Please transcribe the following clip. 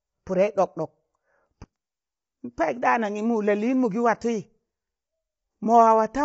pụdẹị ɗọkɗọk, mịn payụk da anangịmụ la lịịnmụ gị watụị, mọ wa wataụ